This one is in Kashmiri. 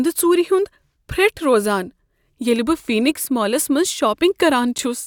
ژُورِ ہُند پھرٹھ روزان ییلِہ بہٕ فینکٕس مالس منز شاپنگ کران چھس ۔